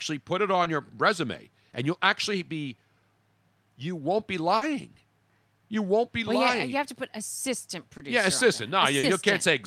actually put it on your resume, and you'll actually be, you won't be lying. You won't be well, lying. Yeah, you have to put assistant producer. Yeah, assistant. No, assistant. you can't say